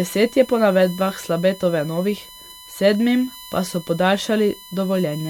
Deset je po navedbah Slabetove novih, sedmim pa so podaljšali dovoljenje.